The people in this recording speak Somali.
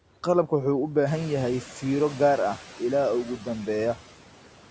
Qalabku wuxuu u baahan yahay fiiro gaar ah ilaa ugu dambeeya.